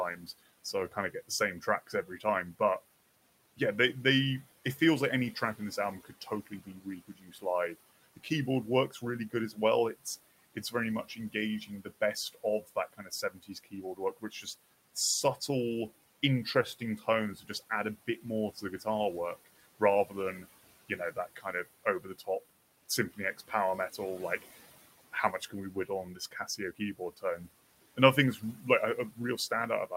times, so I kind of get the same tracks every time. But yeah, they they it feels like any track in this album could totally be reproduced live. The keyboard works really good as well. It's it's very much engaging the best of that kind of 70s keyboard work, which just subtle, interesting tones that just add a bit more to the guitar work rather than, you know, that kind of over the top Symphony X power metal, like how much can we whittle on this Casio keyboard tone? Another thing is like a, a real standout about this